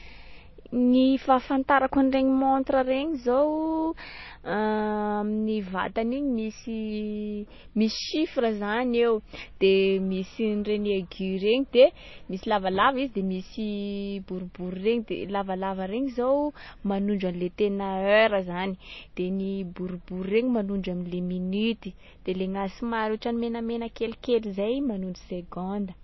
Gny fahafantarako an’regny montre regny zao amin’ny vatany iny misy- misy chiffres zany eo, de misy an’regny aiguilles regny de misy lavalava izy de misy boribory regny. De lavalava regny zao, manondro an’le tena heure zany. De ny boribory regny manondro am'le minuty. De le gnazy somary ohatran’ny menamena kelikely zay, manondro seconde.